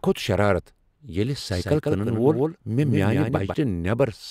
کھوٚت شرارتھ ییٚلہ سایکل کٕنن وول مےٚ میٛانہ بجٹہٕ نیبر